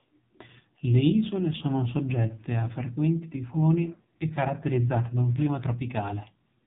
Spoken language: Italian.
Le isole sono soggette a frequenti tifoni e caratterizzate da un clima tropicale.